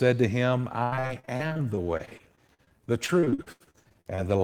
said to him, I am the way, the truth, and the